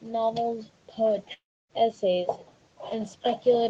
novels, poetry, essays and speculative